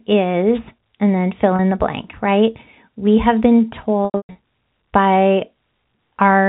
is, and then fill in the blank, right? We have been told by our